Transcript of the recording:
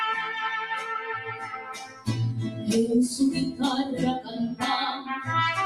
Em sua guitarra